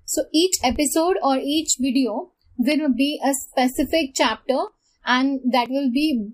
So each episode or each video will be a specific chapter and that will be